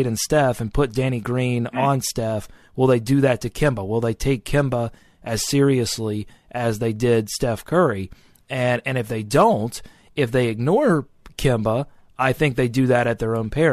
and Steph and put Danny Green mm-hmm. on Steph, will they do that to Kemba? Will they take Kemba as seriously as they did Steph Curry? And and if they don't, if they ignore Kemba, I think they do that at their own